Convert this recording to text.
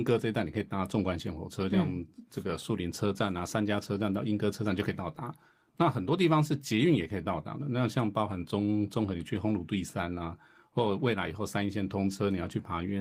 歌这一带，你可以搭纵贯线火车，这样这个树林车站啊，三家车站到莺歌车站就可以到达。那很多地方是捷运也可以到达的。那像包含中中和你去红炉对山啊，或未来以后三一线通车，你要去爬鸳